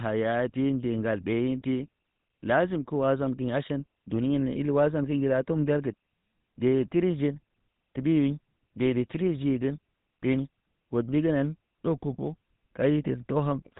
ya tindi ŋgal ɓe inti, lazim ko azam bḭ aʃen, duni ni il waza kə ŋgira tum nderged. De tiri jin te ɓiwi, dede tri jiden peni ɔd ɗiginen ɗɔ kupo. Kayiten tɔhen